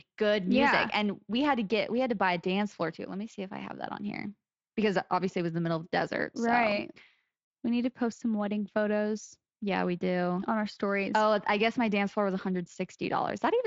good music. Yeah. And we had to get, we had to buy a dance floor too. Let me see if I have that on here because obviously it was in the middle of the desert. So. Right. We need to post some wedding photos. Yeah, we do. On our stories. Oh, I guess my dance floor was $160. That even